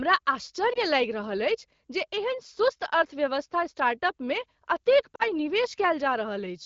हमरा आश्चर्य लागि रहल अछि जे एहन सुस्त अर्थव्यवस्था स्टार्टअपमे एतेक पाइ निवेश कयल जा रहल अछि।